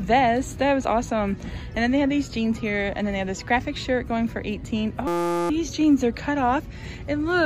vest. That was awesome. And then they have these jeans here, and then they have this graphic shirt going for 18. Oh, these jeans. They're cut off. And look,